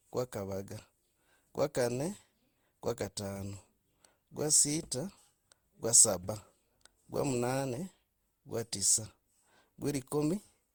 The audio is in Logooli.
kwa kovaga. kwa kanne. kwa katano. kwa sita. kwa saba. kwa munane. kwa tisa kwa likumi.